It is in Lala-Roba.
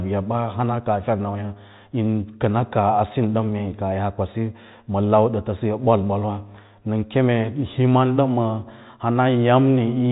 yabatabba hana kaa fernawaya nən kəna kaah asindən hê, kaah yakwasi ma lau dəta siyo ɓol-ɓol wa nən keẽ mee nə himan ɗən ma hanayam ni yin